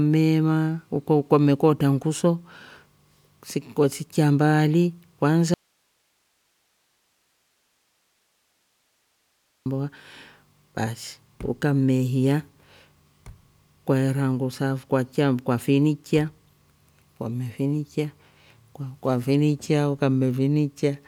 maa ukamekotra ngu so kwasichya mbaali kwansa mbooha basi ukamme hiiya kwaera ngu safo kwachiya- kwafinikya kwammefinichya. kwafinichya kwammefinichya